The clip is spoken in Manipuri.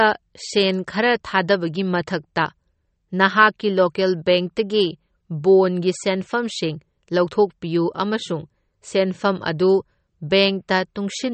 ꯁꯦꯟ ꯈꯔ ꯊꯥꯗꯕꯒꯤ ꯃꯊꯛꯇ, ꯅꯍꯥꯛꯀꯤ ꯂꯣꯀꯦꯜ ꯕꯦꯡꯛꯇꯒꯤ ꯕꯣꯟꯒꯤ ꯁꯦꯟꯐꯝꯁꯤꯡ ꯂꯧꯊꯣꯛꯄꯤꯌꯨ ꯑꯃꯁꯨꯡ ꯁꯦꯟꯐꯝ ꯑꯗꯨ ꯕꯦꯡꯛꯇ ꯇꯨꯡꯁꯤꯟꯗꯨꯅ